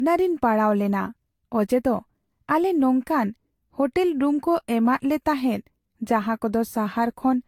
ᱨᱮᱧ ᱯᱟᱲᱟᱣᱞᱮᱱᱟ ᱚᱡᱮᱫᱚ ᱟᱞᱮ ᱱᱚᱝᱠᱟᱱ ᱦᱳᱴᱮᱞ ᱨᱩᱢ ᱠᱚ ᱮᱢᱟᱫᱞᱮ ᱛᱟᱦᱮᱸᱫ ᱡᱟᱦᱟᱸ ᱠᱚᱫᱚ ᱥᱟᱦᱟᱨ ᱠᱷᱚᱱ